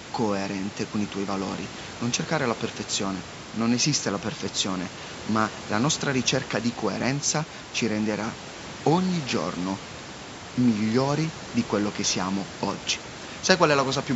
coerente con i tuoi valori. Non cercare la perfezione, non esiste la perfezione, ma la nostra ricerca di coerenza ci renderà ogni giorno migliori di quello che siamo oggi. Sai qual è la cosa più